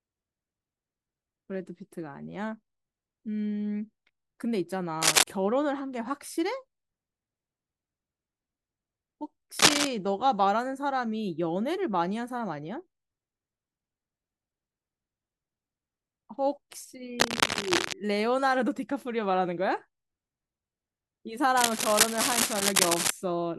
브래드 피트가 아니야? 음, 근데 있잖아. 결혼을 한 게 확실해? 혹시 너가 말하는 사람이 연애를 많이 한 사람 아니야? 혹시 레오나르도 디카프리오 말하는 거야? 이 사람은 결혼을 한 전력이 없어.